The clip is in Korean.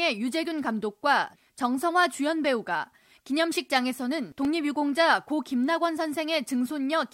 유재균 감독과 정성화 주연 배우가 기념식장에서는 독립유공자 고 김낙원 선생의 증손녀